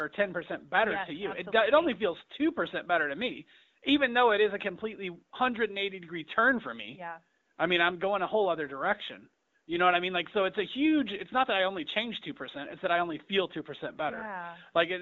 or ten percent better yes, to you. It, it only feels two percent better to me, even though it is a completely 180 degree turn for me. Yeah, I mean, I'm going a whole other direction. You know what I mean? Like, so it's a huge, it's not that I only changed 2%, it's that I only feel 2% better. Yeah. Like, it's